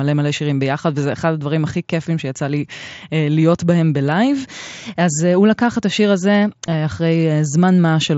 מלא מלא שירים ביחד, וזה אחד הדברים הכי כיפים שיצא לי אה, להיות בהם בלייב. אז הוא לקח את השיר הזה אחרי זמן מה שלא